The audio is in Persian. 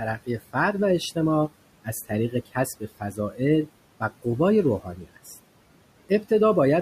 ترقی فرد و اجتماع از طریق کسب فضائل و قوای روحانی است ابتدا باید